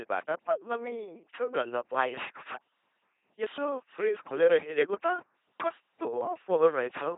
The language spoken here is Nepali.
फ्रिजबाट त नमिठो गन्ध पो आइरहेको रहेछ। यसो फ्रिज खोलेर हेरेको त, कस्तो फोहोर रहेछ हौ।